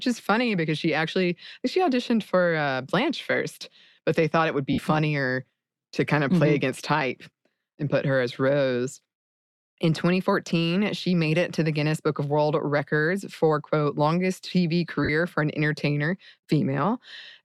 is funny because she actually she auditioned for uh, Blanche first, but they thought it would be funnier to kind of play mm-hmm. against type and put her as Rose. In 2014, she made it to the Guinness Book of World Records for, quote, longest TV career for an entertainer, female.